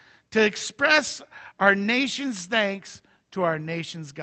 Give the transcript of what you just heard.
to express our nation's thanks to our nation's